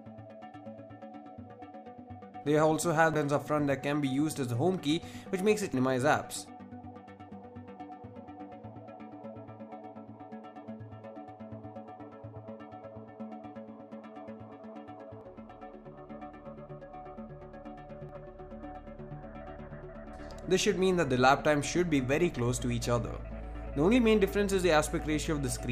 They also have buttons up front that can be used as the home key, which makes it minimize apps. This should mean that the lap times should be very close to each other. The only main difference is the aspect ratio of the screens